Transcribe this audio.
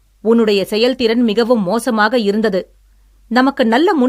உன்னுடைய, செயல்திறன் மிகவும் மோசமாக இருந்தது, நமக்கு நல்ல